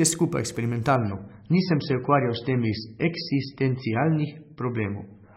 skupaj eksperimentalno, nisem se ukvarjal s tem iz eksistencialnih problemov.